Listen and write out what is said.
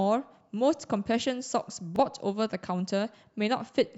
most compression socks bought over the counter may not fit